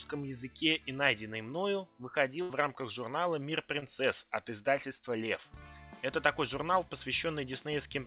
русском языке и найденный мною, выходил в рамках журнала «Мир принцесс» от издательства «Лев». Это такой журнал, посвященный диснеевским